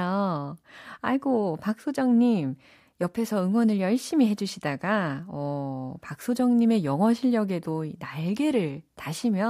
아이고, 박소정님. 옆에서 응원을 열심히 해주시다가, 어, 박소정님의 영어 실력에도 날개를 다시면